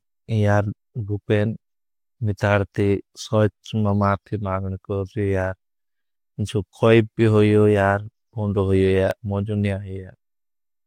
भूपेन, मैं तारे ती सच माँफ़ि माँगन कर रहा हूँ। जो खोईब भी होयो, मोजुन्या है।